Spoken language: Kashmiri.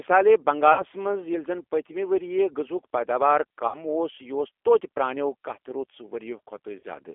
مِثالے بنگالس منز ییلہِ زن پتِمہِ وریہہ غزاہُك پیداوار كم اوس ،یِہِ اوس توتِہ پر٘انیو قحتہٕ رو٘س ورِیو كھوتہٕ زیادٕ